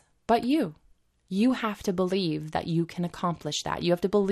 but you. You have to believe that you can accomplish that. You have to believe